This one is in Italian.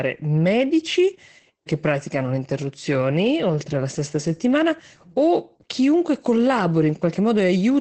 medici che praticano le interruzioni oltre alla sesta settimana o chiunque collabori in qualche modo e aiuti